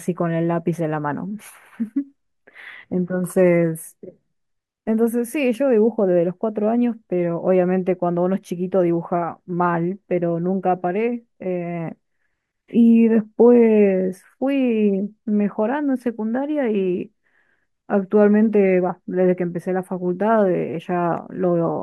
con el lápiz en la mano. Entonces, entonces sí, yo dibujo desde los cuatro años, pero obviamente cuando uno es chiquito dibuja mal, pero nunca paré. Eh, y después fui mejorando en secundaria y actualmente, bah, desde que empecé la facultad, eh, ya lo,